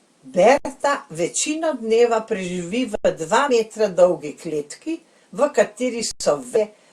Berta večino dneva preživi v dva metra dolgi kletki, v kateri so veje,